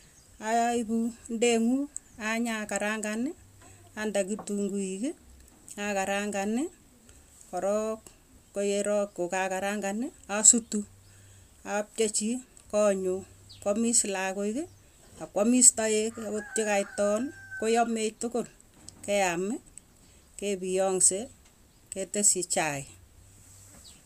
ayaipu ndeng'u anya karangani ande kitunguiki, akarangani korok koyerok, kokakarangan aasutu abchechi konyuu koamis lakok ak koamis taek. Akot yekait toan koyemech tugul keaam kepiyangse keteshi chaik.